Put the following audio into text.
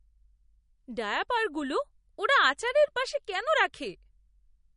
ডায়াপারগুলো ওরা আচারের পাশে কেন রাখে?